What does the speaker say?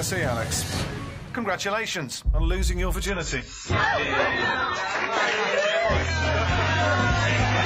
see, Alex. Congratulations on losing your virginity.